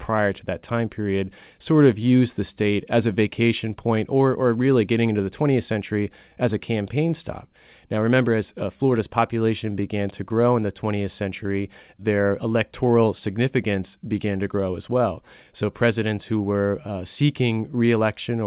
prior to that time period sort of used the state as a vacation point or, or really getting into the 20th century as a campaign stop. Now, remember, as uh, Florida's population began to grow in the 20th century, their electoral significance began to grow as well. So, presidents who were uh, seeking reelection